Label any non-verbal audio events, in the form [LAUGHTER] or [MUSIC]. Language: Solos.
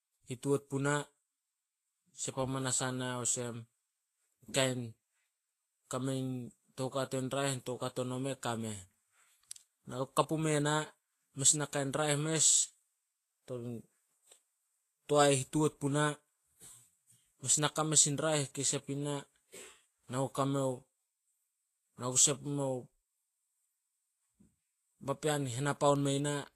hituot puno. Sep amanas yana olsem [UNINTELLIGIBLE] kame in toukato in raeh ain toukato i nome ka meh. [UNINTELLIGIBLE] Ka pume na, mes naka raeh mes to taoe hituat puna, mes naka mes in raeh kei sep ina, [UNINTELLIGIBLE] Papean henapaon mei na.